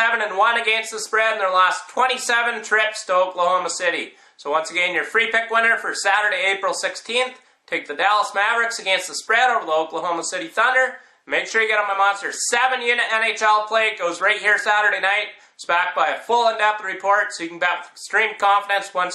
7 and 1 against the spread, in their last 27 trips to Oklahoma City. So, once again, your free pick winner for Saturday, April 16th. Take the Dallas Mavericks against the spread over the Oklahoma City Thunder. Make sure you get on my Monster 7 unit NHL play. It goes right here Saturday night. It's backed by a full in depth report, so you can bet with extreme confidence once